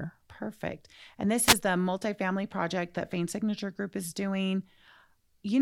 Perfect. And this is the multifamily project that Fain Signature Group is doing. You